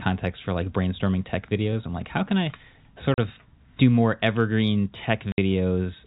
context for like brainstorming tech videos. I'm like, how can I sort of do more evergreen tech videos